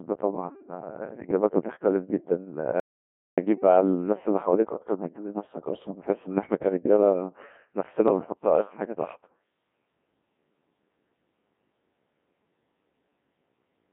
ده طبعا آه، اجاباتها تختلف جدا آه، هتجيب بقى الناس اللي حواليك اكتر ما هتجيب لنفسك اصلا بحس ان احنا كرجاله نفسنا بنحطها اخر حاجه تحت